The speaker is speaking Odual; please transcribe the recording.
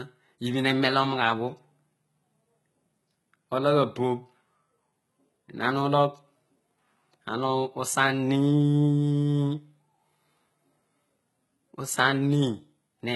ibi ne melon gha bho. oloabobh nanulogh uui